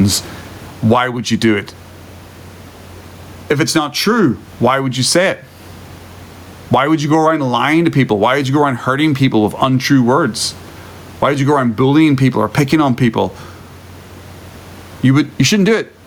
why would you do it? If it's not true, why would you say it? Why would you go around lying to people? Why would you go around hurting people with untrue words? Why would you go around bullying people or picking on people? You would you shouldn't do it.